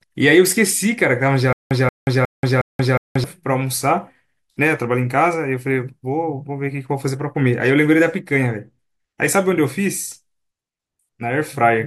E aí eu esqueci, cara, que tava na geladeira. fui pra almoçar, né? Eu trabalho em casa. E eu falei, vou, vou ver o que que eu vou fazer pra comer. Aí eu lembrei da picanha, velho. Aí sabe onde eu fiz? Na air fryer,